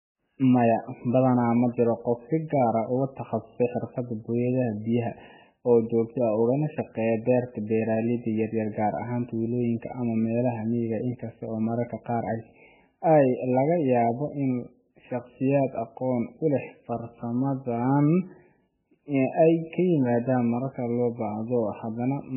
Maya, badanaa ma jiro qof si gaar ah ugu takhasusay xirfadda booyadda biyaha oo joogto uga shaqeeya beerta beeraleyda yar yar, gaar ahaan tuulooyinka ama meelaha miyiga ah. In kasta oo mararka qaar laga yaabo in shaqsiyaad aqoon u leh farsamadaas ay yimaadaan marka loo baahdo, haddana